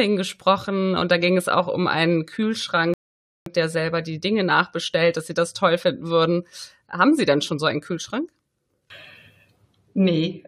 gesprochen und da ging es auch um einen Kühlschrank, der selber die Dinge nachbestellt, dass sie das toll finden würden. Haben Sie denn schon so einen Kühlschrank? Nee,